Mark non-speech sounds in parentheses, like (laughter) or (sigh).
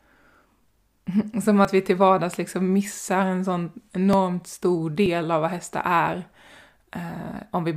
(laughs) som att vi till vardags liksom missar en sån enormt stor del av vad hästar är. Eh, om vi